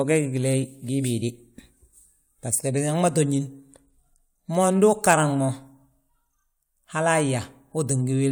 ge gileey gii béede, basgo biñaŋ ma to ñín. Mo ndu ugaraŋ mo, halla yaa utingi wil